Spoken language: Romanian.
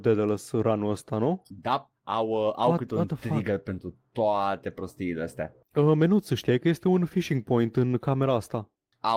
Dedalus ranul ăsta, nu? Da, au, uh, au what, câte un trigger fuck? pentru toate prostiile astea. Uh, menuț, știai că este un fishing point în camera asta? au,